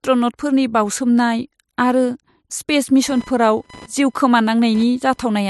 एस्ट्र'न'टफोरनि बावसोमनाय आरो स्पेस मिशनफोराव जिउ खोमानांनायनि जाथावनाया